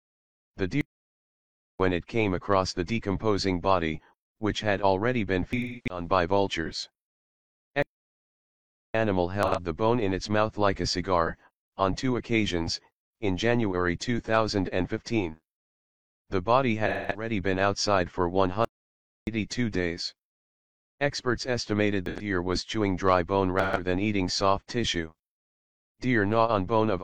The deer when it came across the decomposing body, which had already been feasted on by vultures. animal held the bone in its mouth like a cigar, on two occasions, in January 2015. The body had already been outside for 182 days. Experts estimated the deer was chewing dry bone rather than eating soft tissue. Deer gnaw on bone of